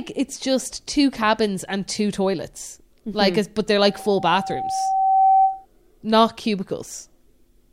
like it's just two cabins and two toilets, mm-hmm. like but they're like full bathrooms, not cubicles.